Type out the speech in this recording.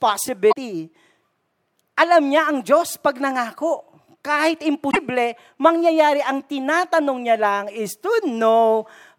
possibility. Alam niya ang Diyos pag nangako. Kahit imposible, mangyayari ang tinatanong niya lang is to know